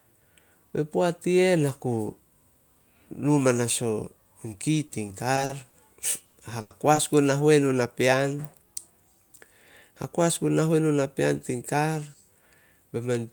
Poat i eh, na ku nu amanas in key tin kar. Hakoas gun nahuenu na pean - hakoas gun na huenu na pean tin kar, be men